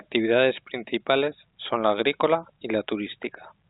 actividades principales son la agrícola y la turística.